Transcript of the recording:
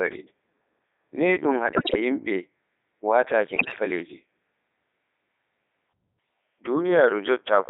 dabaare, noy un hattaa yimɓe wataaki ngafaleeje. duniyaaru njottaako